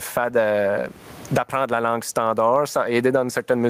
fait de d'apprendre la langue standard, ça a aidé dans une certaine